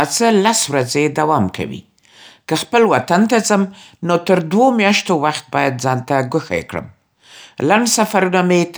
څه لس ورځې دوام کوي. که خپل وطن ته ځم نو تر دوو میاشتو وخت باید ځان ته ګوښی کړم. لنډ سفرونه مې